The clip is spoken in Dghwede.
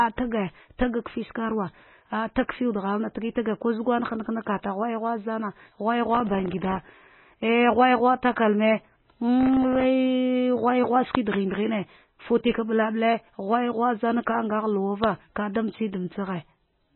kage ka kafe skawa, ah kage kafe wude ghalna zugurhana kana kata gheegha za na gheeghe bandgida a ghjghwa takalmi an fate ka mbel mblele ghne gha zana kagh luwava kada mbeda mbaghe.